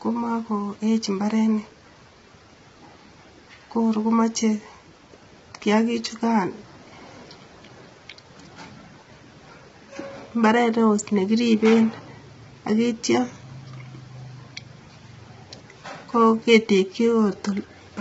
ko makoech mbarenik kor komoche kiakichukan mbaret ne oo ne kiriiben ak yeityo ketekyi oot